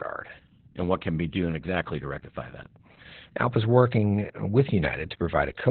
regard. And what can be done exactly to rectify that? ALP is working with United to provide a